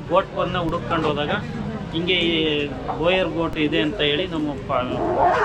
ಗೋಟ್ವನ್ನು ಹುಡುಕ್ಕೊಂಡು ಹೋದಾಗ ಹಿಂಗೆ ಈ ಗೋಯರ್ ಗೋಟ್ ಇದೆ ಅಂತ ಹೇಳಿ ನಮ್ಮ